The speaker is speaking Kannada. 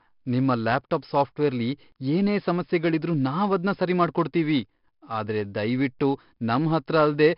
ನಿಮ್ಮ ಲ್ಯಾಪ್ಟಾಪ್ ಸಾಫ್ಟ್ವೇರ್ಲಿ ಏನೇ ಸಮಸ್ಯೆಗಳಿದ್ರೂ ನಾವದ್ನ ಸರಿಮಾಡ್ಕೊಡ್ತೀವಿ, ಆದ್ರೆ ದಯ್ವಿಟ್ಟು ನಮ್ಹತ್ರ ಅಲ್ದೇ